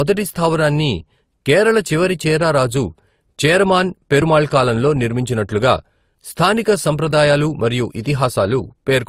మొదటి స్థావరాన్ని కేరళ చివరి చేరా రాజు చేరమాన్ పెరుమాళ్ కాలంలో నిర్మించినట్లుగా స్థానిక సంప్రదాయాలు మరియు ఇతిహాసాలు